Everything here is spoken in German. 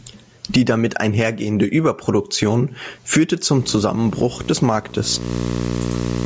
Die damit einhergehende Überproduktion führte zum Zusammenbruch des Marktes.